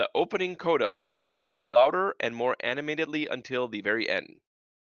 The opening codas "louder and more animatedly until the very end".